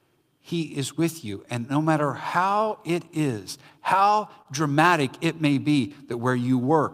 he is with you. And no matter how it is, how dramatic it may be that where you work